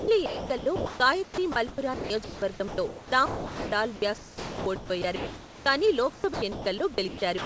ఎన్నికల్లో, గాయత్రి మల్పురా నియోజకవర్గంలో దామోదర్ లాల్ వ్యాస్ చేతిలో ఓడిపోయారు, కానీ లోక్సభ ఎన్నికల్లో గెలిచారు.